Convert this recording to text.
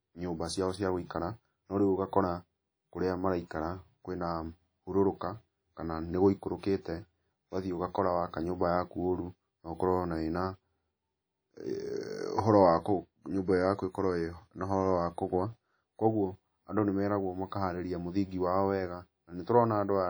nyũmba ciao cia gũikara, no rĩu ũgakora kũrĩa maraikara kwĩna ihũrũrũka, kana nĩ gũikũrũkĩte. Ũgathiĩ ũgakora waka nyũmba yaku ũũru na ũkorwo ona wĩna ũhoro wa nyũmba yaku ĩkorwo ĩna ũhora wa kũgũa. Kũguo andũ nĩ meragwo makaharĩrĩa mũthingi wao wega. Nĩ tũrona andũ aya